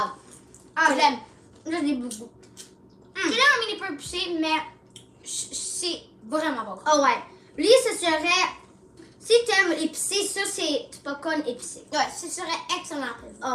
Ah, j'aime. Mm. Je l'ai beaucoup. Tu Celui-là, on ne les peu épicé, mais c'est vraiment bon. Oh ouais. Lui, ce serait... Si tu aimes épicé, ça, c'est du popcorn épicé. Ouais, ce serait excellent. Oh